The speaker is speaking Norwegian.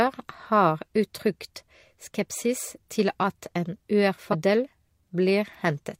har uttrykt skepsis til at en uerfaren bøddel blir hentet.